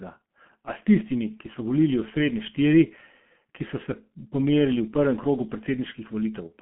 a s tistimi, ki so volili osrednje štiri, ki so se pomerili v prvem krogu predsedniških volitev,